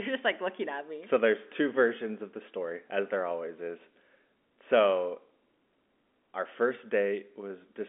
just like looking at me. So there's two versions of the story, as there always is. So our first date was